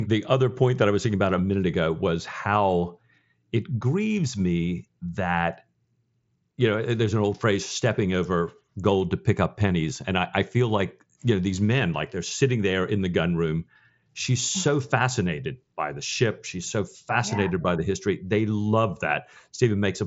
the other point that I was thinking about a minute ago was how it grieves me that, you know, there's an old phrase, stepping over gold to pick up pennies. And I, I feel like, you know, these men, like they're sitting there in the gun room. She's mm. so fascinated by the ship. She's so fascinated yeah. by the history. They love that. Stephen makes a